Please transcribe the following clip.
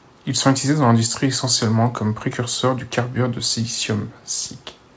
Ils sont utilisés dans l'industrie essentiellement comme précurseurs du carbure de silicium SiC.